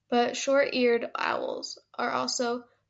but short-eared owls are also